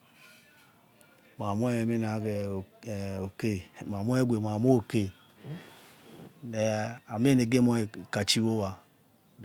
Ma moi eminakhe eh okema mue evea mue oke then ami enegemoi ikchi wor owa